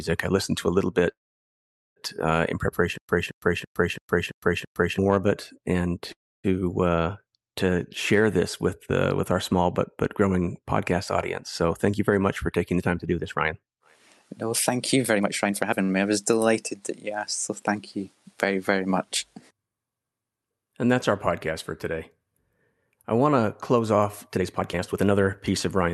music. I listened to a little bit uh, in preparation more of it and to uh, to share this with the uh, with our small but but growing podcast audience. So thank you very much for taking the time to do this, Ryan. No, thank you very much, Ryan, for having me. I was delighted that you asked, so thank you very, very much. And that's our podcast for today. I want to close off today's podcast with another piece of Ryan's